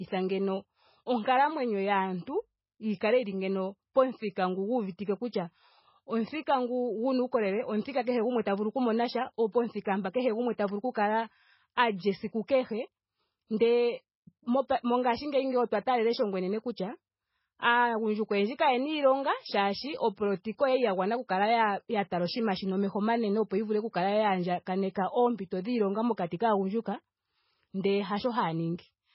etitha ngeno onkalamwenyo yaantu yi kale yili ngeno pomuthika ngu guuvitike kutya. omuthika ngu guna uukolelele. omuthika kehe gumwe ta vulu oku mona sha. pomuthika mpa kehe gumwe ta vulu oku kala a lya esiku kehe. ndele mopa mongaashingeyi otwa taalela eshongo enene kutya aagundjuka oyendji kayena iilonga. shaashi opolotika okwali ya gwana oku kala ya tala oshinima shika omeho omanene opo yi kale ya vula oku andjaganeka oompito dhiilonga mokati kaagundjuka. ndele hasho haa ningi